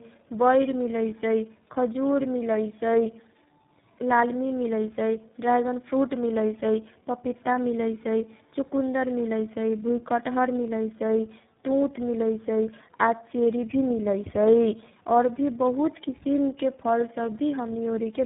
बैर, खजुर, लालमी, डराएगन फुरूट, पपिता, चुकुनदर, तुत